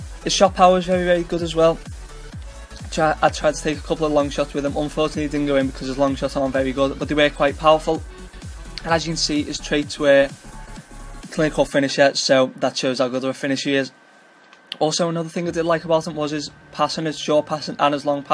His shot power is very, very good as well. Try, I tried to take a couple of long shots with him. Unfortunately, didn't go in because his long shots aren't very good, but they were quite powerful. And as you can see, his traits were clinical finisher, so that shows how good of a finisher he is. Also, another thing I did like about him was his passing, his short passing and his long